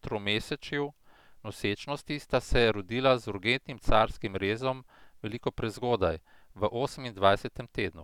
tromesečju nosečnosti sta se rodila z urgentnim carskim rezom veliko prezgodaj, v osemindvajsetem tednu.